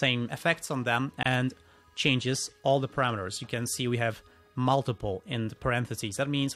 same effects on them and changes all the parameters. You can see we have multiple in parentheses. That means